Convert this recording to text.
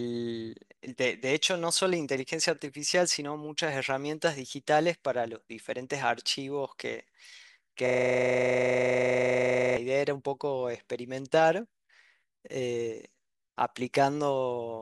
el... el- De, de hecho, no solo inteligencia artificial, sino muchas herramientas digitales para los diferentes archivos que idea era un poco experimentar eh, aplicando